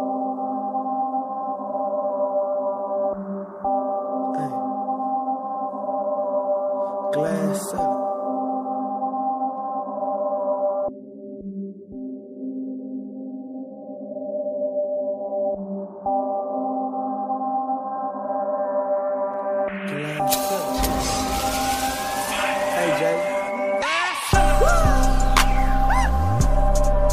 glass ceiling. Glass ceiling. DJ.